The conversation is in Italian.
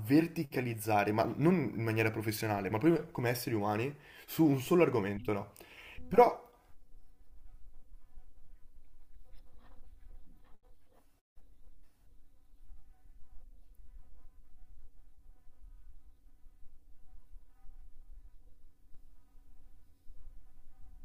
verticalizzare, ma non in maniera professionale, ma proprio come esseri umani, su un solo argomento, no? Però